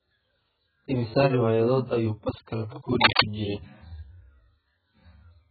Immisa riwaayadood ayuu Pascal tokodi ku jiray?